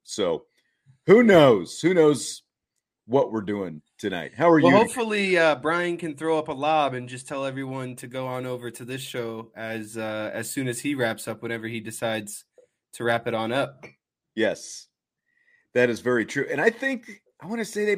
So who knows? Who knows what we're doing tonight? How are well, you? Hopefully, uh, Brian can throw up a lob and just tell everyone to go on over to this show as uh, as soon as he wraps up whenever he decides to wrap it on up. Yes, that is very true. And I think I want to say they